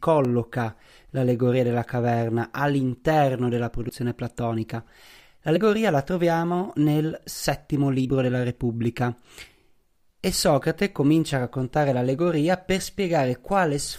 colloca l'allegoria della caverna all'interno della produzione platonica. L'allegoria la troviamo nel settimo libro della Repubblica e Socrate comincia a raccontare l'allegoria per spiegare quale